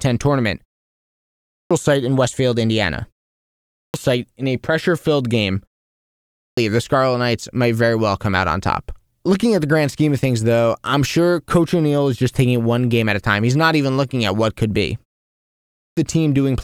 Ten tournament, site in Westfield, Indiana. site in a pressure filled game, believe the Scarlet Knights might very well come out on top looking at the grand scheme of things, though, I'm sure Coach O'Neill is just taking it one game at a time. He's not even looking at what could be. the team doing